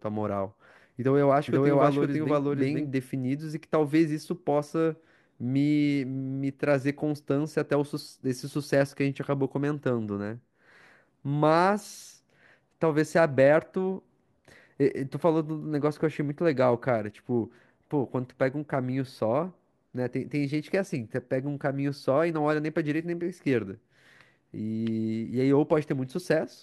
tua moral. Então eu acho que eu tenho valores bem, bem definidos e que talvez isso possa me, me trazer constância até o, sus- esse sucesso que a gente acabou comentando, né? Mas talvez ser aberto e- e Tu falou do negócio que eu achei muito legal, cara. Tipo, pô, quando tu pega um caminho só, né? Tem, tem gente que é assim, tu pega um caminho só e não olha nem pra direita nem pra esquerda. E, e aí, ou pode ter muito sucesso,